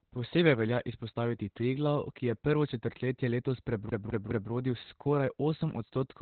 Posebej velja izpostaviti Triglav, ki je prvo četrtletje letos prebrodil s skoraj osem odstotkov